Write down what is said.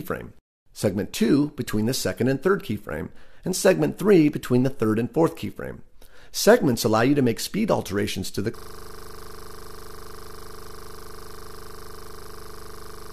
keyframe, segment 2 between the second and third keyframe, and segment 3 between the third and fourth keyframe. Segments allow you to make speed alterations to the